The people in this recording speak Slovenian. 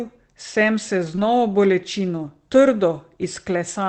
sem se z novo bolečino, trdo, izklesano.